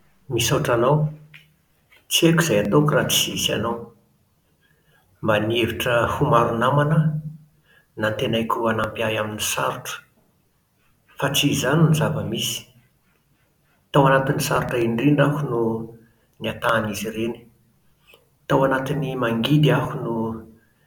Misaotra anao. Tsy haiko izay hataoko raha tsisy anao. Mba nihevitra ho maro namana aho, nantenaiko hanampy ahy amin'ny sarotra. Fa tsy izany no zavamisy. Tao anatin'ny sarotra indrindra aho no nihatahan'izy ireny! Tao anatin'ny mangidy aho no